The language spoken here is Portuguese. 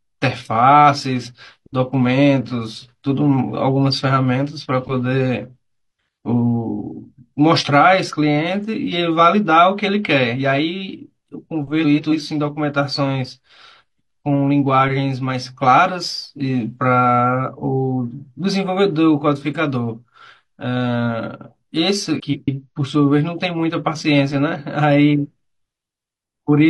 interfaces, documentos, tudo, algumas ferramentas para poder o, mostrar a esse cliente e ele validar o que ele quer. E aí eu converto isso em documentações com linguagens mais claras e para o desenvolvedor, o codificador. Ah, esse que, por sua vez, não tem muita paciência, né? Aí, por